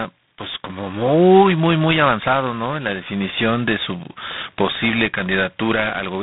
pues como muy, muy, muy avanzado, ¿no? En la definición de su posible candidatura al